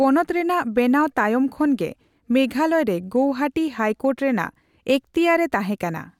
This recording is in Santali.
ᱯᱚᱱᱚᱛ ᱨᱮᱱᱟᱜ ᱵᱮᱱᱟᱣ ᱛᱟᱭᱚᱢ ᱠᱷᱚᱱ ᱜᱮ ᱢᱮᱜᱷᱟᱞᱚᱭ ᱨᱮ ᱜᱳᱣᱦᱟᱴᱤ ᱦᱟᱭᱠᱳᱨᱴ ᱨᱮᱱᱟᱜ ᱮᱠᱷᱛᱤᱭᱟᱨ ᱮ ᱛᱟᱸᱦᱮᱠᱟᱱᱟ ᱾